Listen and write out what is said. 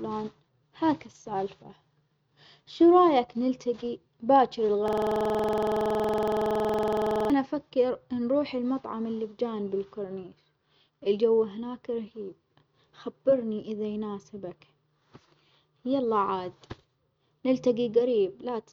فلان هاك السالفة، شو رأيك نلتجي باجر الغدا، أنا أفكر نروح المطعم اللي بجانب الكورنيش، الجو هناك رهيب، خبرني إذا يناسبك، يلا عاد نلتجي جريب لا